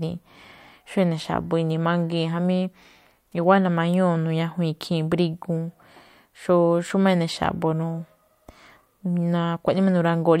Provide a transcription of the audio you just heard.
Xó ene̱ xa̱bo̱ ini̱i̱ mangii̱n jamí i̱wa̱á na̱ma̱ñúu̱ nuñajuii̱n ikhii̱n mbríguu̱n. xómá ene̱ xa̱bo̱ xkuaꞌnii nurangoo̱